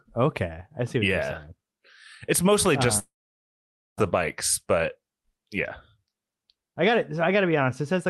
okay. I see what yeah. you're saying. It's mostly just uh, the bikes, but yeah. I got it. I got to be honest. This has